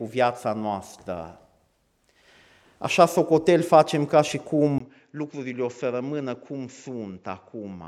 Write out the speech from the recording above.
viața noastră, așa socotel facem ca și cum lucrurile o să rămână cum sunt acum.